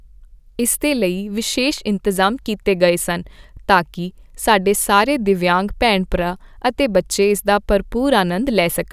ਇਸ ਦੇ ਲਈ ਵਿਸ਼ੇਸ਼ ਇੰਤਜ਼ਾਮ ਕੀਤੇ ਗਏ ਸਨ ਤਾਂ ਕੀ ਸਾਡੇ ਸਾਰੇ ਦਿੱਵਯਾਂਗ ਭੈਣ ਭਰਾ ਅਤੇ ਬੱਚੇ ਇਸ ਦਾ ਭਰਪੂਰ ਆਨੰਦ ਲੈ ਸਕਣ।